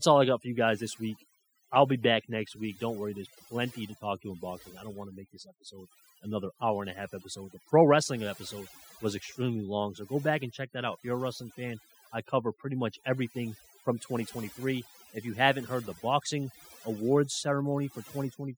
all I got for you guys this week. I'll be back next week. Don't worry, there's plenty to talk to in boxing. I don't want to make this episode another hour and a half episode. The pro wrestling episode was extremely long, so go back and check that out. If you're a wrestling fan, I cover pretty much everything from 2023. If you haven't heard the boxing awards ceremony for 2023,